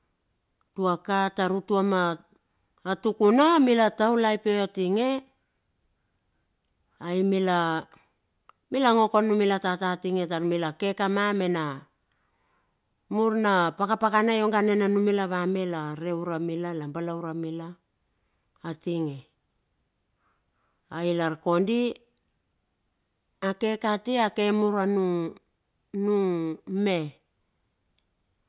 Utuaka tar utua ma a tukuna mila taulai pie atinge, ai mila, mila ngo kaun anumila tata tinge tar mila ke kama mena, mur na paka pakana ionga nena numila wa me iong la reure mila, la balaure mila atinge. Ai lar kondi ake kati ake mur anung, nung me